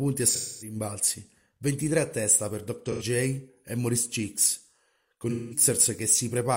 punti e rimbalzi, 23 a testa per Dr. J e Maurice Chicks, con Sixers che si preparano